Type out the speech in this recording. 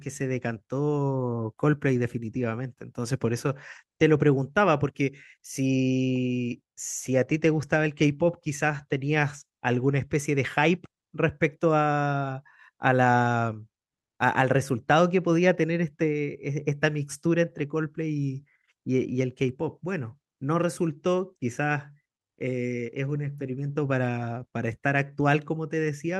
que se decantó Coldplay definitivamente. Entonces, por eso te lo preguntaba, porque si, si a ti te gustaba el K-pop, quizás tenías alguna especie de hype respecto a, a la, a- al resultado que podía tener este, e- esta mixtura entre Coldplay y, y- y el K-pop. Bueno, no resultó, quizás eh, es un experimento para, para estar actual, como te decía,